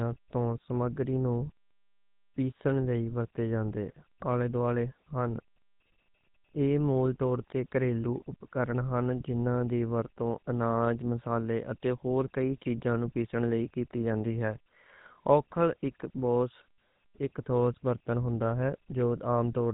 توں سامگری نوں پیسڻ لئی ورتے جاندے ہن。ایہ مُل طور تے گھریلو اُپکرن ہن جنہاں دی ورتوں اناج، مصالحے اتے ہور کئی چیزاں نوں پیسڻ لئی کیتی جاندی ہے。اوکھل اک تھوس برتن ہوندا ہے جو عام طور